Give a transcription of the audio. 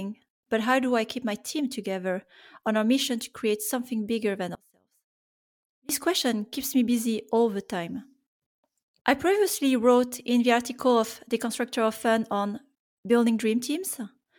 but how do I keep my team together on our mission to create something bigger than ourselves? This question keeps me busy all the time. I previously wrote in the article of The Constructor of Fun on building dream teams